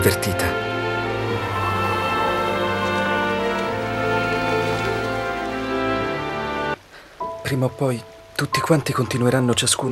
invertita. Prima o poi tutti quanti continueranno ciascuno